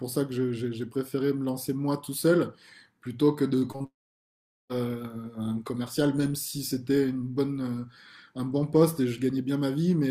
pour ça que je- j'ai j'ai préféré me lancer moi tout seul plutôt que de continuer euh, un commercial, même si c'était une bonne, euh, un bon poste et je gagnais bien ma vie, mais,